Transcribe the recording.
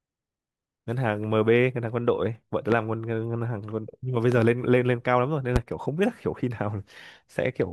ngân hàng MB, ngân hàng quân đội, ấy. vợ tớ làm ngân ngân ngân hàng quân đội. nhưng mà bây giờ lên lên lên cao lắm rồi nên là kiểu không biết là kiểu khi nào sẽ kiểu